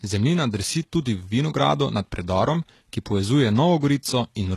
Zemljina drsi tudi v vinogradu nad predorom, ki povezuje Novo Gorico in